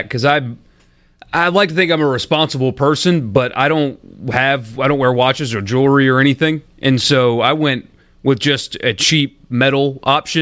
because I, I like to think I'm a responsible person, but I don't have, I don't wear watches or jewelry or anything, and so I went with just a cheap metal option.